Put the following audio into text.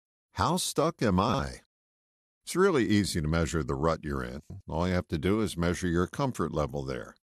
How Stuck Am I? It's really easy to measure the rut you're in. All you have to do is measure your comfort level there.